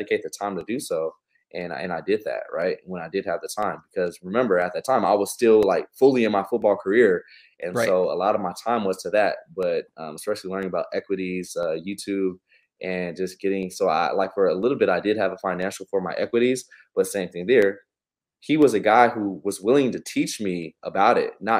dedicate the time to do so and and I did that right when I did have the time because remember at that time I was still like fully in my football career and right. so a lot of my time was to that but um, especially learning about equities uh, YouTube and just getting so I like for a little bit I did have a financial for my equities but same thing there he was a guy who was willing to teach me about it not